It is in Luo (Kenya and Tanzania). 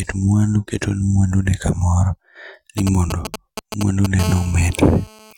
mwandu keto mwandu ne kamoro ni moro mwandu neno omedre.